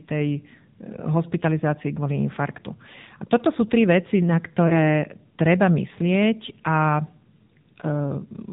tej eh, hospitalizácii kvôli infarktu. A toto sú tri veci, na ktoré treba myslieť a e,